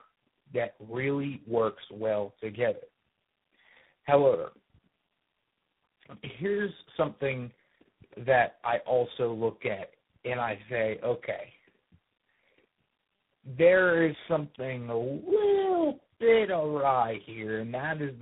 that really works well together. However, here's something that I also look at and I say, okay, there is something a little bit awry here, and that is